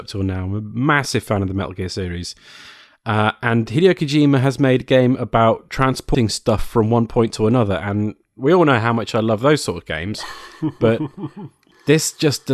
up till now. I'm a massive fan of the Metal Gear series. Uh, and Hideo Kojima has made a game about transporting stuff from one point to another. And we all know how much I love those sort of games, but this just